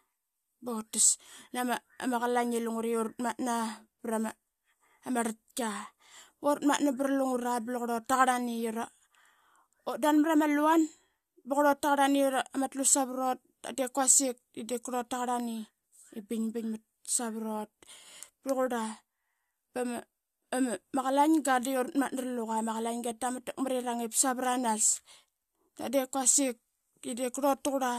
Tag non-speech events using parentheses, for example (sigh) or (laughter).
butas nama qalain lungre urat matna vrama rlatkia. Urat matna ba ralungra blu qurlut tagarlani ura (hesitation) dan mrama lauan ba qurlut tagarlani ama atlu savrut dap de quasik de diip qurlut taqarlani i bing bingmat savrut. Braq urla bama bama qalainga de urat mat na raluqa ama qalinga i tamal takarirang ip savaranas da de quasik de dep qurlut taqurla